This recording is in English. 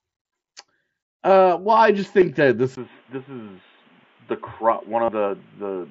Uh, well, I just think that this is this is the cru- one of the the